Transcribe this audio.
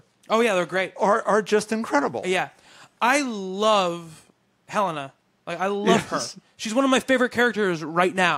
Oh yeah, they're great. Are are just incredible. Yeah, I love Helena. Like I love yes. her. She's one of my favorite characters right now.